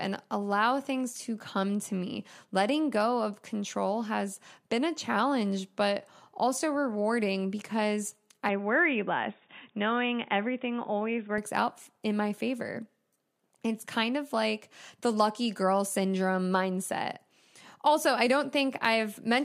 and allow things to come to me. Letting go of control has been a challenge, but also rewarding because I worry less, knowing everything always works out in my favor. It's kind of like the lucky girl syndrome mindset. Also, I don't think I've